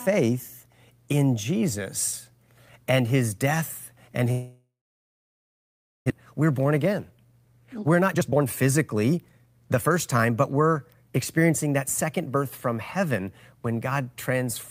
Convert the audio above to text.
faith in Jesus and his death and we're born again. We're not just born physically the first time, but we're experiencing that second birth from heaven when God transforms